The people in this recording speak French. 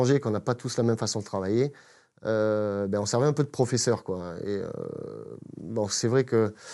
qu'on n'a pas tous la même façon de travailler, euh, ben on servait un peu de professeur. Quoi. Et euh, bon, c'est vrai que euh,